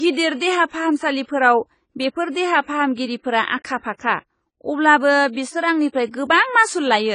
गिदिर देहा फाहामसालिफोराव बेफोर देहा फाहामगिरिफोरा आखा फाखा, अब्लाबो बिसोर आंनिफ्राय गोबां मासुल लायो